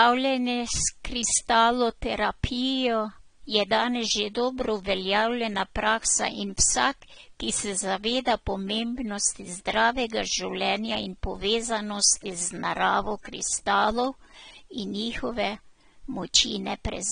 Zdravljenje s kristaloterapijo je danes že dobro uveljavljena praksa in vsak, ki se zaveda pomembnosti zdravega življenja in povezanosti z naravo, kristalov in njihove moči ne